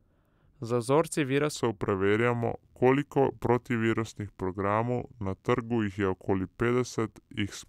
Z vzorci virusov preverjamo, koliko protivirusnih programov, na trgu jih je okoli petdeset, jih